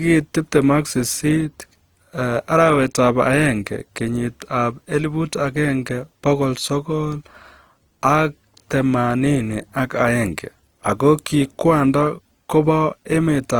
tarigit 28 Jan 1981, ago ki kwanda kobo emetab